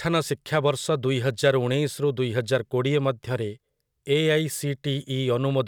ଶିକ୍ଷାବର୍ଷ ଦୁଇହଜାର ଉଣେଇଶ ରୁ ଦୁଇହଜାର କୋଡ଼ିଏ ମଧ୍ୟରେ ଏ.ଆଇ.ସି.ଟି.ଇ. ଅନୁମୋଦନ